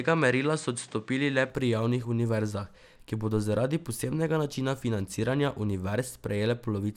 tega merila so odstopili le pri javnih univerzah, ki bodo zaradi posebnega načina financiranja univerz prejele polovico